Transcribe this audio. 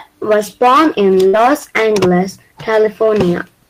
was born in Los Angeles, California.